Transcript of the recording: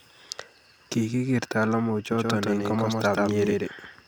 kikigeer talamoichoto eng komodtab Nyeri